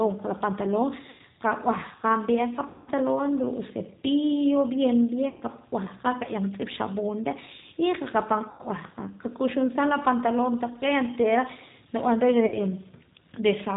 pantaloon qab'ahqaam bien la pantaloon ruu' cepillo bien bien qab'ahqaa qa ye'eem juntz'ip xapoon reh y qaqapaam qab'ahqaam qaku'xuum sa la pantaloon taqee' oontera nrib'anra